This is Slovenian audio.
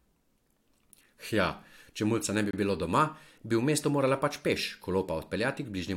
Hja, če mulca ne bi bilo doma, bi v mesto morala pač peš, kolo pa odpeljati k bližnjemu